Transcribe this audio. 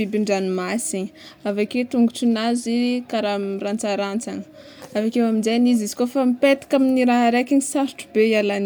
bibin-dragnomasiny aveke tongotrinazy kara mirantsarantsana, avekeo aminjaigny izy izy kôfa mipetaky amin'ny raha raiky igny, sarotro be hialany